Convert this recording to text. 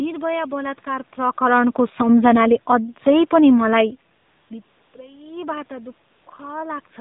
निर्भया बलात्कार प्रकरणको सम्झनाले अझै पनि मलाई भित्रबाटै दुःख लाग्छ।